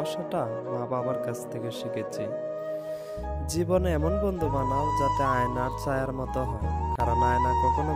ভালোবাসাটা মা বাবার কাছ থেকে শিখেছি জীবনে এমন বন্ধু বানাও যাতে আয়নার ছায়ার মতো হয় কারণ আয়না কখনো